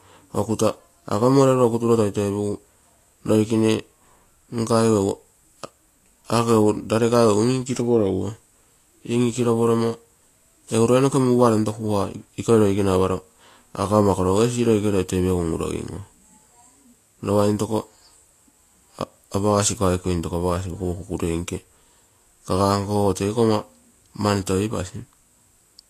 akoi moureru okuturo toitoipugu, loikene onkaigu egu ako egu larekaigu egu in ikiropologuo, inikilopolomo egu loinoke mugupa tontokugua ikoi loikene aparo. Aga kamo ako rogee siiro ikoge toitoipegu ngurogim oo. Noga intoko apagasi ikogo aike intoko apagasi iko kopiro kukurei nke kaga nkogo teiko ama mani toipasi.